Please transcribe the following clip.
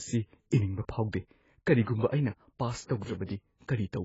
ꯑꯁꯤ ꯏꯅꯤꯡꯕ ꯐꯥꯎꯗꯦ꯫ ꯀꯔꯤꯒꯨꯝꯕ ꯑꯩꯅ ꯄꯥꯁ ꯇꯧꯗ꯭ꯔꯕꯗꯤ ꯀꯔꯤ